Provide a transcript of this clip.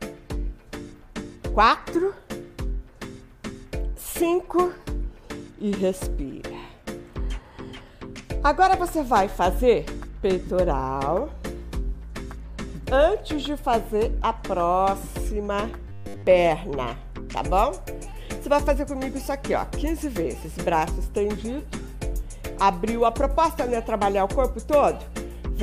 quatro cinco e respira. Agora você vai fazer peitoral antes de fazer a próxima perna, tá bom? Você vai fazer comigo isso aqui, ó, 15 vezes, braço estendido, abriu a proposta, né, trabalhar o corpo todo.